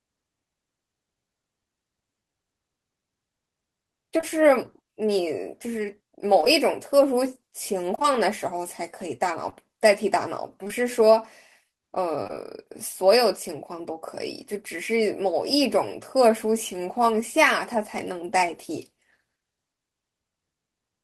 就是你，就是某一种特殊情况的时候才可以大脑代替大脑，不是说，呃，所有情况都可以，就只是某一种特殊情况下它才能代替。